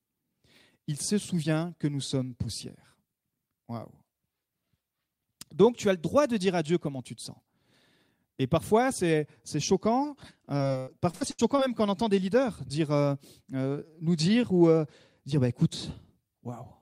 Il se souvient que nous sommes poussière. Waouh. Donc tu as le droit de dire à Dieu comment tu te sens. Et parfois, c'est choquant. Euh, parfois, c'est choquant même quand on entend des leaders dire, euh, euh, nous dire ou dire, bah, écoute, waouh,